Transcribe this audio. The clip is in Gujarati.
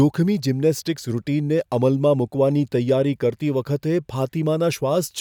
જોખમી જિમ્નેસ્ટિક્સ રૂટિનને અમલમાં મૂકવાની તૈયારી કરતી વખતે ફાતિમાના શ્વાસ